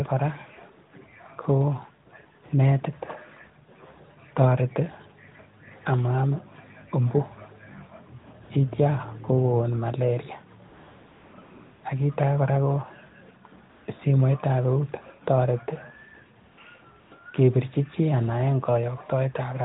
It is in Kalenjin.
kora ko netit toreti amaam umbu yeitya kogon malaria. Ak kit ake kora ko simoit ab eut toreti kepirchi chii anan ko en koyoktoet ab